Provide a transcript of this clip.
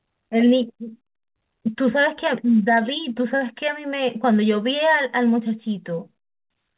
El ni- tú sabes que, David, tú sabes que a mí me, cuando yo vi al, al muchachito